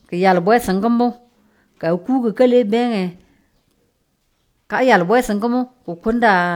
ki̱ yal bwesinkibu ka a ku ki̱kali a beye ka yal bwesin ki̱nu ki̱ kunda